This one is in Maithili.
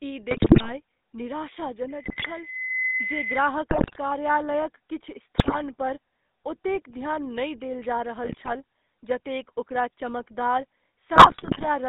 ई देखनाय निराशाजनक छल जे ग्राहकक कार्यालयक किछु स्थान पर ओतेक ध्यान नहि देल जा रहल छल जतेक ओकरा चमकदार साफ सुथरा